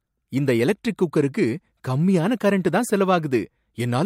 இந்த எலெக்ட்ரிக் குக்கருக்கு கம்மியான கரண்ட் தான் செலவாகுது, என்னால